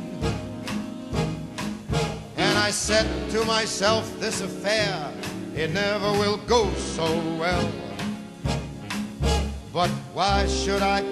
And I said to myself, this affair, it never will go so well. But why should I